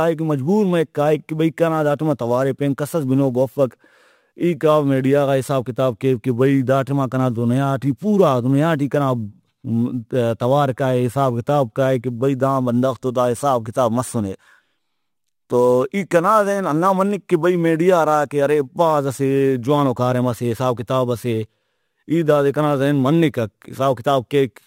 کائک مجبور مریک کائک کہ بھئی کنا دا تما توارے پین کسس بنوکو افک ای کاو میڈیا غا حساب کتاب کیو کہ بھئی داٹائما کنا دنیا ٹی پورا دنیا ٹی کنا توار کائے حساب کتاب کائے کہ بھئی دا بندغ تو دا حساب کتاب مسُنے تو ای کنا ذہن ہندا منک کہ میڈیا ہراکہ ارے بھاز اسہ جوانو کاریمسے حساب کتابسے ای دادے کنا ذہن منکک حساب کتاب کیک